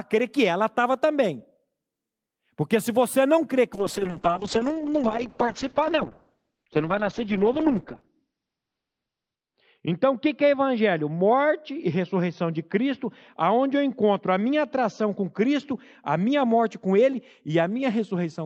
crer que ela estava também. Porque se você não crer que você não estava, tá, você não, não vai participar, não. Você não vai nascer de novo nunca. Então, o que, é evangelho? Morte e ressurreição de Cristo, aonde eu encontro a minha atração com Cristo, a minha morte com Ele e a minha ressurreição